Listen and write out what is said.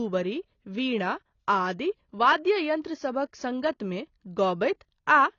दूबरी, वीणा आदि वाद्ययन्त्रसभक सङ्गतमे गबैत आ